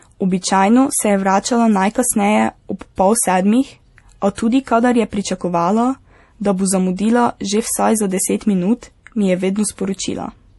Običajno se je vračala najkasneje ob pol sedmih, a tudi kadar je pričakovala, da bo zamudila že vsaj za deset minut, mi je vedno sporočila.